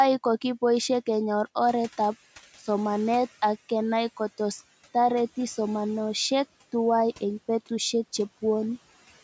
ko kipoishe kenyor oret ab somanet ak kenai kotos tareti somanoshek tuwai eng' petushek chepuoni